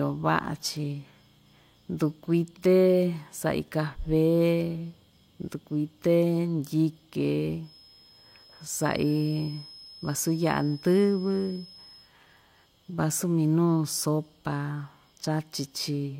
vaꞌa‑chi, ndukuite saꞌi kafé ndukuite ndyike saꞌi vasu yaꞌa ndɨvɨ, vasu minuu sopa chachi‑chi